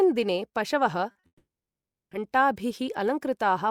दिने पशवः रङ्गपुष्पघण्टाभिः अलङ्कृताः